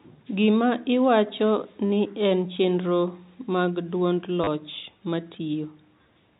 gima iwacho ni en chenro mag duond loch matiyo